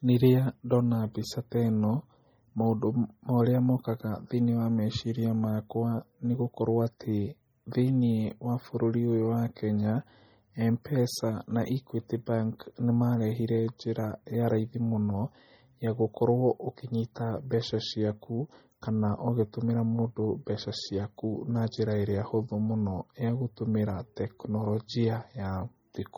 Rĩrĩa ndona mbica ta ĩno maũndũ marĩa mokaga thĩiniĩ wa meciria makwa nĩ gũkorwo atĩ thĩiniĩ wa bũrũri ũyũ wa kenya Mpesa na Equity Bank nĩ marehire njĩra ya raithi mũno, ya gũkorwo ũkĩnyita mbeca ciaku, kana ũgĩtũmĩra mũndũ mbeca ciaku na njĩra ĩrĩa hũthũ mũno ya gũtũmĩra tekinoronjia a ya thikũ